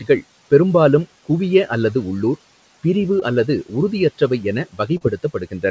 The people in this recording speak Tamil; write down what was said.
கள் பெரும்பாலும் குவிய அல்லது உள்ளூர், பிரிவு அல்லது உறுதியற்றவை என வகைப்படுத்தப்படுகின்றன.